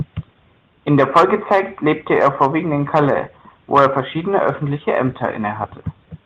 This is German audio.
In der Folgezeit lebte er vorwiegend in Calais, wo er verschiedene öffentliche Ämter innehatte.